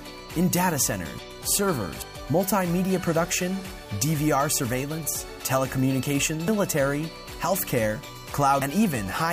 In data centers, servers, multimedia production, DVR surveillance, telecommunications, military, healthcare, cloud and even